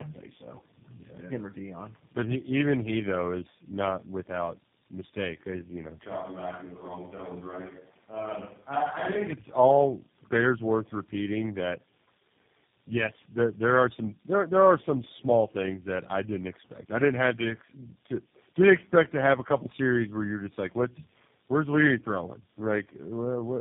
I'd say so yeah. him or Deone. But he, even he though is not without mistake, as you know, dropping back into the wrong zones. Right. Um, I, I think it's all bears worth repeating that Yes, there, there are some there there are some small things that I didn't expect. I didn't have to, to didn't expect to have a couple series where you're just like, what's Where's Leary throwing? Like,